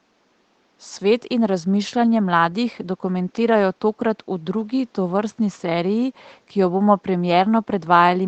Svet in razmišljanje mladih dokumentirajo tokrat v drugi tovrstni seriji, ki jo bomo premierno predvajali